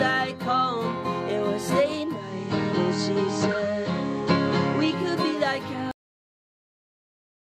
like home It was late night and she said We could be like cowboys